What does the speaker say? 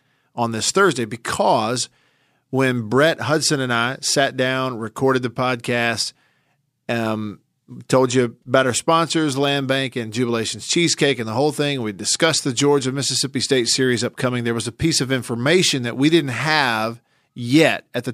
on this Thursday because when Brett Hudson and I sat down, recorded the podcast, um, told you about our sponsors, Land Bank and Jubilation's Cheesecake, and the whole thing. We discussed the Georgia Mississippi State series upcoming. There was a piece of information that we didn't have yet at the